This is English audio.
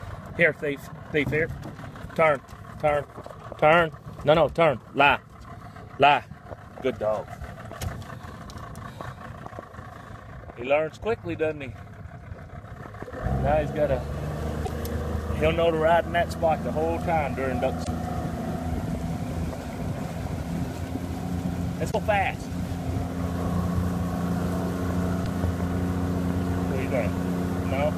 Here, thief, thief, here. Turn, turn, turn. No, no, turn. Lie, lie. Good dog. He learns quickly, doesn't he? Now he's got a. He'll know to ride in that spot the whole time during duck season. Let's go fast. What you think?